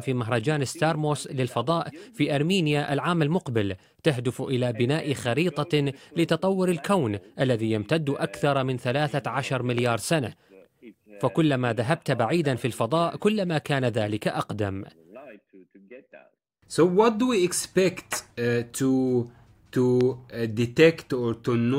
في مهرجان ستارموس للفضاء في ارمينيا العام المقبل تهدف الى بناء خريطه لتطور الكون الذي يمتد اكثر من 13 مليار سنه فكلما ذهبت بعيدا في الفضاء كلما كان ذلك أقدم So what do we expect uh, to to uh, detect or to